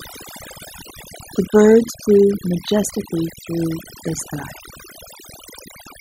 The birds flew majestically through the sky.